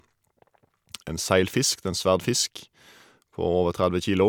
en seilfisk, det er en sverdfisk, på over tredve kilo.